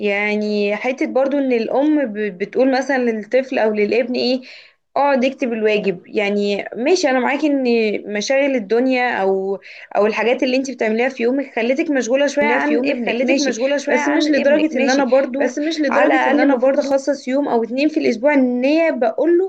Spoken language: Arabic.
يعني حتة برضو ان الام ب- بتقول مثلا للطفل او للابن ايه اقعد اكتب الواجب يعني ماشي انا معاكي ان مشاغل الدنيا او او الحاجات اللي انت بتعمليها في يومك خلتك مشغولة شوية عن ابنك ماشي بس مش لدرجة ان انا برضو على الاقل المفروض اخصص يوم او اتنين في الاسبوع ان هي بقول له